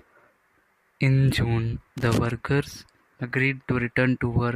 In June, the workers agreed to return to work